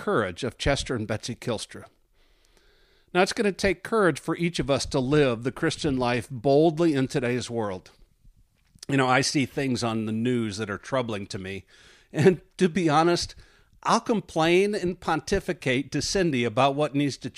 courage of Chester and Betsy Kylstra. Now, it's going to take courage for each of us to live the Christian life boldly in today's world. You know, I see things on the news that are troubling to me. And to be honest, I'll complain and pontificate to Cindy about what needs to